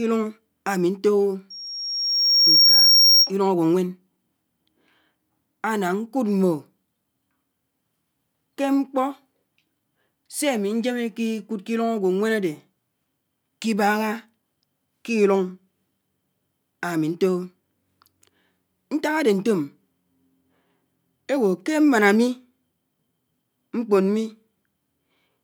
ílùñ, ámì ñtòhò ñkà ílùñ ágwò ñwén áná ñkùd mmò kémkpó sémì ñtém íkìkùd kílùñ ágwò ñwén ádé íbáhá kílùñ ámì ñtòhò, ñták ádé ñtòm, éwò ké mmáná mi mkpòn mì